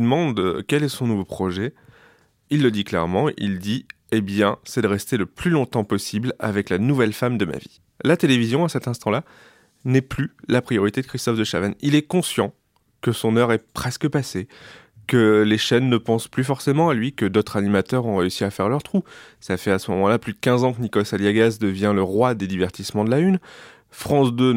demande euh, quel est son nouveau projet, il le dit clairement, il dit Eh bien, c'est de rester le plus longtemps possible avec la nouvelle femme de ma vie. La télévision, à cet instant-là, n'est plus la priorité de Christophe de Chavannes. Il est conscient que son heure est presque passée, que les chaînes ne pensent plus forcément à lui, que d'autres animateurs ont réussi à faire leur trou. Ça fait à ce moment-là plus de 15 ans que Nikos Aliagas devient le roi des divertissements de la Une. France 2